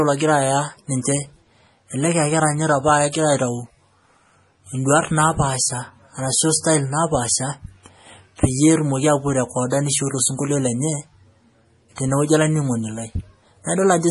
aya ninche elelek aa keranyita pa kegira aitaduaya nduata napaasha petum ashom aitaduai nduat enye tenewueji olaininingoni lai naidol ajo